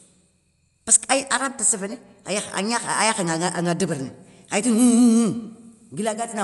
passké ay aranti séféné ayekh agna angnakhé ayakhé nŋa anga débérini, aytini hunn hunnn hunn, guila ga tina